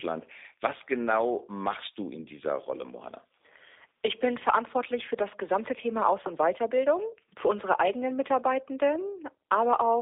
Was genau machst du in dieser Rolle, Mohanna? Ich bin verantwortlich für das gesamte Thema Aus- und Weiterbildung, für unsere eigenen Mitarbeitenden, aber auch